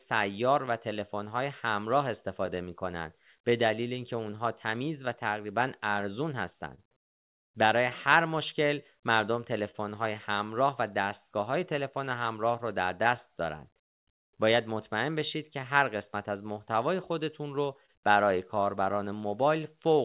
سیار و تلفن های همراه استفاده می کنند به دلیل اینکه اونها تمیز و تقریبا ارزون هستند. برای هر مشکل مردم تلفن های همراه و دستگاه های تلفن همراه را در دست دارند. باید مطمئن بشید که هر قسمت از محتوای خودتون رو برای کاربران موبایل